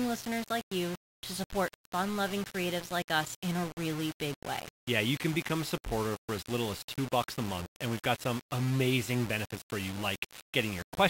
listeners like you to support fun loving creatives like us in a really big way. Yeah, you can become a supporter for as little as two bucks a month, and we've got some amazing benefits for you, like getting your